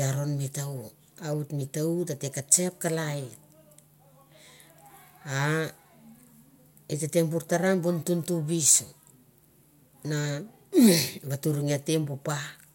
aron mi ta- u a oit mi ta- u tete katsep kalai, a. e tete bor tara bu nutu nutu virus na vaturungi te bu pa.